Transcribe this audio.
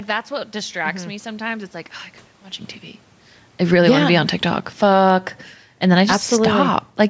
that's what distracts mm-hmm. me sometimes. It's like, oh, I could be watching TV. I really yeah. want to be on TikTok. Fuck. And then I just Absolutely. stop. Like